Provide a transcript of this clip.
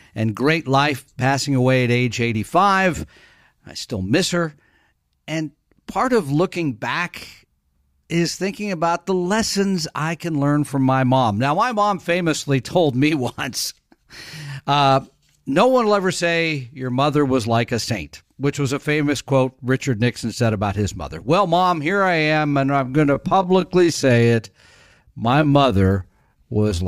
and great life, passing away at age 85. I still miss her. And part of looking back is thinking about the lessons I can learn from my mom. Now, my mom famously told me once uh, no one will ever say your mother was like a saint, which was a famous quote Richard Nixon said about his mother. Well, mom, here I am, and I'm going to publicly say it. My mother was